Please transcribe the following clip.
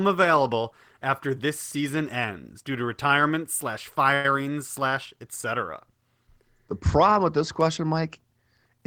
available after this season ends due to retirement slash firings slash etc. The problem with this question, Mike,